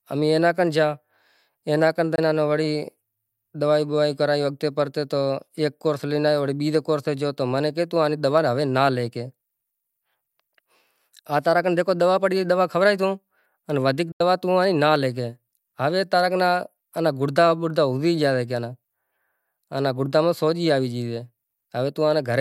کہیں بھائی تمیں پاچھا وڑو زائو